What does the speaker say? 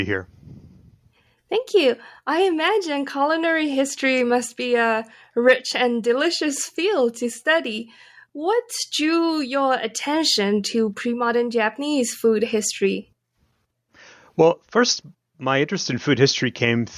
here. Thank you. I imagine culinary history must be a rich and delicious field to study. What drew your attention to pre modern Japanese food history? Well, first, my interest in food history came